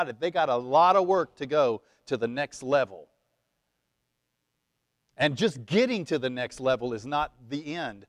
it, they got a lot of work to go to the next level. And just getting to the next level is not the end.